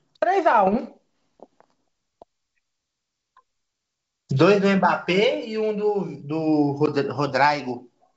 três a um Dois do Mbappé e um do, do Rod- Rodrigo